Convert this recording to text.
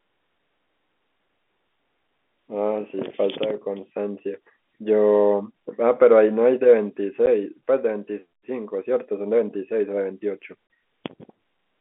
Ah, sí, falta de constancia. Yo, ah, pero ahí no hay de 26 pues de veinticinco ¿cierto? Son de 26 o de veintiocho